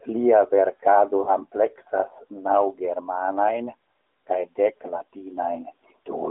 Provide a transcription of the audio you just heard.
lia verkado ampleksas naŭ germanajn kaj dek latinajn titolojn.